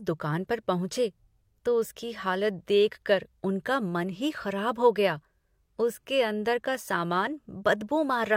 दुकान पर पहुँचे, तो उसकी हालत देखकर उनका मन ही खराब हो गया, उसके अंदर का सामान बदबू मार